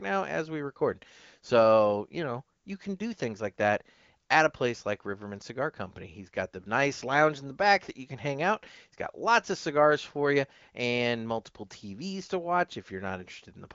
now as we record. So you know you can do things like that at a place like Rivermen Cigar Company. He's got the nice lounge in the back that you can hang out. He's got lots of cigars for you and multiple TVs to watch if you're not interested in the